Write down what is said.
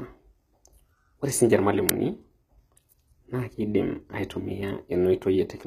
Kore si ninche mwalimuni naa keidim aitumia ene otoi ee